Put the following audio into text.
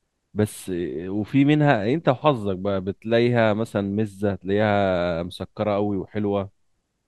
بس آه، وفي منها انت وحظك بقى بتلاقيها مثلا مزه تلاقيها مسكره قوي وحلوه